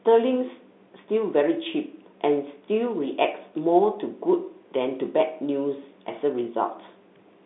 Sterling's still very cheap and still reacts more to good than to bad news as a result